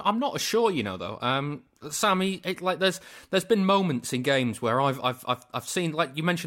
i am not sure, you know, though. Um, Sammy, it, like, there's, there's been moments in games where I've, I've, I've, I've seen, like, you mentioned